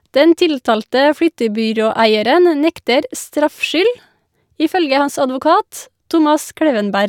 Den tiltalte flyttebyråeieren nekter straffskyld , ifølge hans advokat, Thomas Klevenberg.